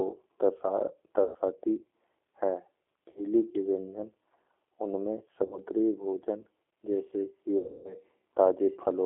को दर्शाती है। चिली के व्यंजन उनमें समुद्री भोजन जैसे की ताजे फलों